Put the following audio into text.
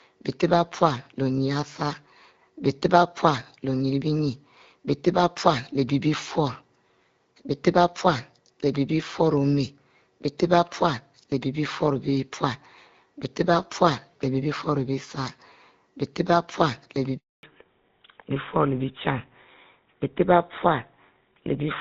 leh oyenn leh bisarri bie tebie pule leh oyenn leh binn bic tebic pule leh oyenn leh bie uhnni bie tebie pule leh bie furro oma bic tebie pule leh bie furro pule bic tebie pule leh biefurro sarri bie tebie pule leh biefurro binne bic tebie pule leh bie